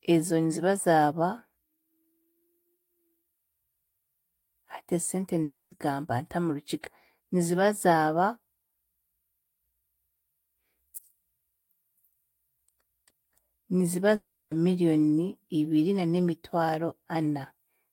ezo niziba zaaba hati esente ndazigamba nta mu Rukiga, niziba zaaba niziba miriyoni ibiri na n'emitwaro ana